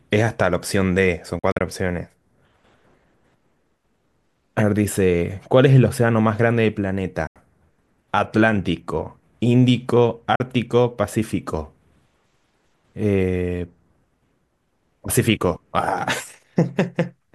es hasta la opción D, son cuatro opciones. A ver, dice, ¿cuál es el océano más grande del planeta? Atlántico, Índico, Ártico, Pacífico. Eh, Pacífico. Ah,